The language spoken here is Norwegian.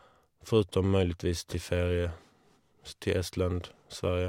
Foruten muligvis til ferie s til Estland, Sverige.